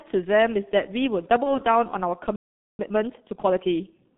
to them is that we will double down on our commitment to quality